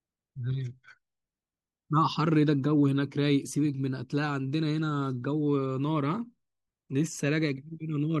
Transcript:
مم. لا حر ده الجو هناك رايق سيبك من هتلاقي عندنا هنا الجو نار ها لسه راجع جايب هنا نار